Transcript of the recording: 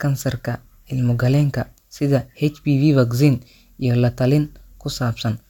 kansarka ilmo-galeenka sida HPV vaccine, iyo la-talin ku saabsan